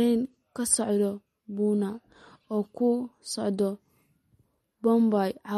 ka socda pune oo ku socda mumbai